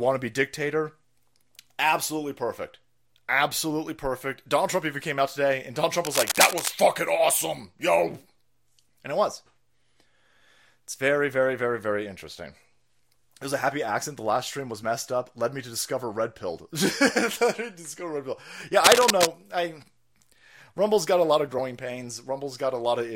wannabe dictator, absolutely perfect, absolutely perfect. Donald Trump even came out today, and Donald Trump was like, "That was fucking awesome, yo," and it was. It's very, very, very, very interesting it was a happy accident. The last stream was messed up, led me to discover red pilled. discover red pilled. Yeah, I don't know. I Rumble's got a lot of growing pains. Rumble's got a lot of